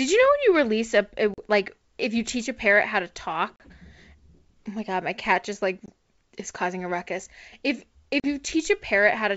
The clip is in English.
Did you know when you release a, like if you teach a parrot how to talk? Oh my god, my cat just like is causing a ruckus. If if you teach a parrot how to